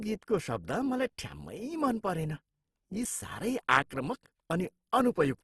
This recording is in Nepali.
गीतको शब्द मलाई ठ्याम्मै मन परेन। यी साह्रै आक्रामक अनि अनुपयुक्त